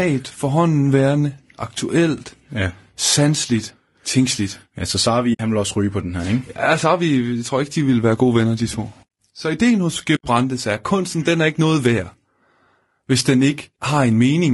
værende, aktuelt, ja. sansligt, tingsligt. Ja, så Sarvi, han vil også ryge på den her, ikke? Ja, Sarvi, jeg tror ikke, de vil være gode venner, de to. Så ideen hos Geo Brandes er, at kunsten den er ikke noget værd, hvis den ikke har en mening